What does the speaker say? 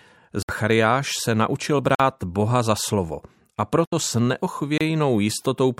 Zachariáš se naučil brát Boha za slovo a proto s neochvějnou jistotou